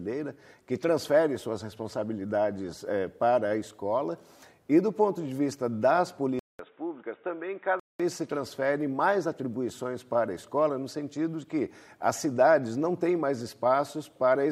brasileira, que transfere suas responsabilidades é, para a escola e do ponto de vista das políticas públicas, também cada vez se transferem mais atribuições para a escola, no sentido de que as cidades não têm mais espaços para